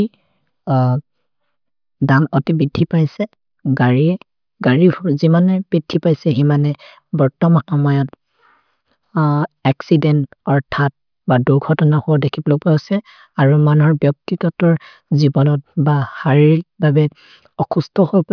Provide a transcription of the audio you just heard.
दन् अति बिथि पैसे। गरिर् जिमने बिथि पैसे जिमने बर्तमन् अमयत् अच्चिदेन्त् अर् धत् ब दोघ् घतन होइ देखि प्लो पैसे। अरो मनोहर् बिऔकिततोर् जिबनत् ब हरि बबे अकुस्तो होइ